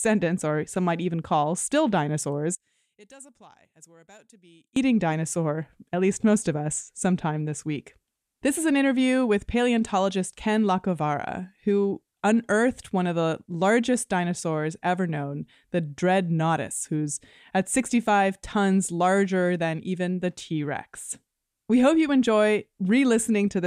descendants, or some might even call still dinosaurs, it does apply, as we're about to be eating dinosaur, at least most of us, sometime this week. This is an interview with paleontologist Ken Lacovara, who unearthed one of the largest dinosaurs ever known, the Dreadnoughtus, who's at 65 tons larger than even the T Rex. We hope you enjoy re listening to